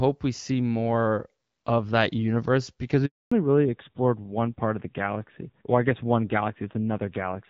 hope we see more of that universe because only really explored one part of the galaxy. Well, I guess one galaxy, it's another galaxy.